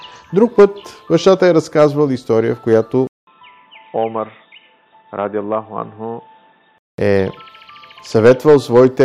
Друг път бащата е разказвал история, в която Омар, ради Аллаху Анху, е съветвал своите